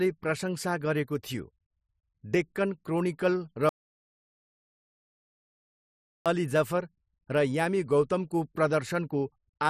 प्रशंसा गरेको थियो, डेक्कन क्रोनिकल र अली जफर र यामी गौतमको प्रदर्शनको